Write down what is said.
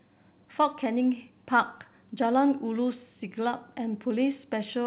Fort Canning Park Jalan Ulu Siglap and Police Special